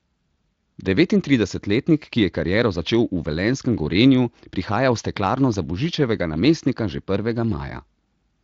Devetintridesetletnik, ki je kariero začel v velenjskem Gorenju, prihaja v Steklarno za Božičevega namestnika že prvega maja.